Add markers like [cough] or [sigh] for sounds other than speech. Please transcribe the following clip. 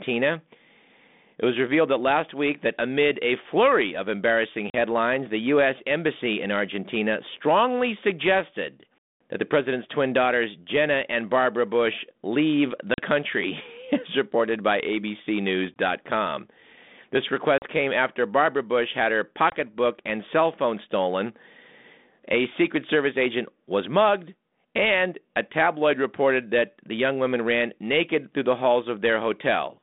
Argentina, it was revealed that last week that amid a flurry of embarrassing headlines, the U.S. Embassy in Argentina strongly suggested that the president's twin daughters, Jenna and Barbara Bush, leave the country, [laughs] as reported by ABCNews.com. This request came after Barbara Bush had her pocketbook and cell phone stolen. A Secret Service agent was mugged and a tabloid reported that the young women ran naked through the halls of their hotel,